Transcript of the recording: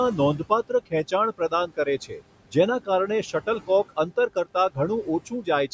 નોંધપાત્ર ખેંચાણ પ્રદાન કરે છે, જેના કારણે શટલકોક અંતર કરતાં ઘણું ઓછું જાય